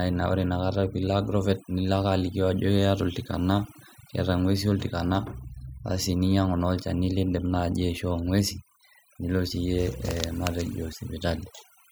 ina ore nakata pilo agrovet nilo ake alikio ajo iyata oltikana keeta ingwesin oltikana, asi ninyiangu naji olchani lindim aisho ngwesin, nilo siye matejo sipitali.